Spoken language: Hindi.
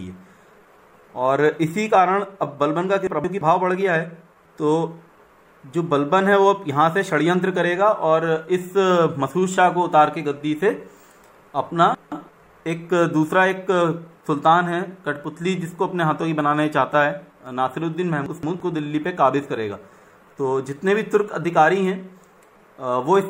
है और इसी कारण अब बलबन का क्योंकि प्रभाव बढ़ गया है तो जो बलबन है वो यहाँ से षडयंत्र करेगा और इस मसूद शाह को उतार के गद्दी से अपना एक दूसरा एक सुल्तान है कठपुतली जिसको अपने हाथों की बनाना चाहता है नासिरुद्दीन महमूद उसको दिल्ली पे काबिज करेगा तो जितने भी तुर्क अधिकारी हैं वो इससे